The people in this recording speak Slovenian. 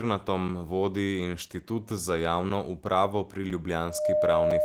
Pirnatom vodi Inštitut za javno upravo pri ljubljanski pravni